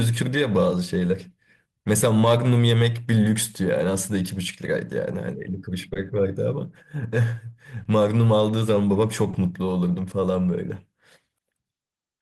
gözükür diye bazı şeyler. Mesela Magnum yemek bir lükstü yani aslında iki buçuk liraydı yani hani 50 kuruş fark vardı ama Magnum aldığı zaman babam çok mutlu olurdum falan böyle.